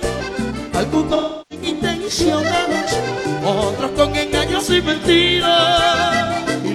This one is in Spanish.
Algunos intencionados, otros con engaños y mentiras. Y